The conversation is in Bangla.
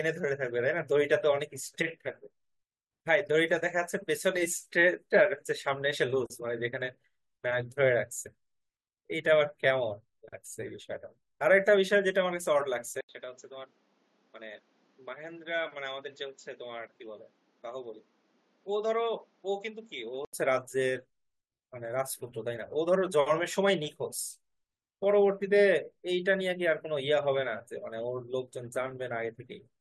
টেনে ধরে থাকবে তাই না দড়িটা তো অনেক স্ট্রেট থাকবে ভাই দড়িটা দেখা যাচ্ছে পেছনে স্ট্রেট আর হচ্ছে সামনে এসে লুজ মানে যেখানে নাক ধরে রাখছে এটা আবার কেমন লাগছে এই বিষয়টা আর একটা বিষয় যেটা আমার কাছে অড লাগছে সেটা হচ্ছে তোমার মানে মাহেন্দ্রা মানে আমাদের যে হচ্ছে তোমার কি বলে বাহুবলী ও ধরো ও কিন্তু কি ও হচ্ছে রাজ্যের মানে রাজপুত্র তাই না ও ধরো জন্মের সময় নিখোঁজ পরবর্তীতে এইটা নিয়ে কি আর কোনো ইয়া হবে না যে মানে ওর লোকজন জানবে না আগে থেকেই